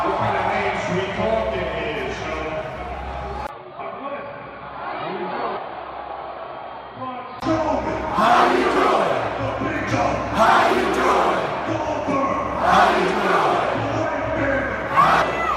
Brock Lesnar. How you doing? Braun Strowman. How you doing? The Big Show. How you doing? Goldberg. How you doing? Floyd Banner. How you